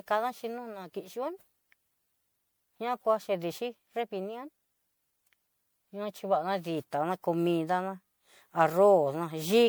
tekana xhí nó no tiyuon ñá kuayendexhí nreviniá naxhivana ditá ná comidana arroz ná xhikin